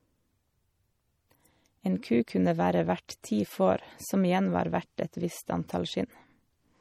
En ku kunne være verd ti får , som igjen var verdt et visst antall skinn.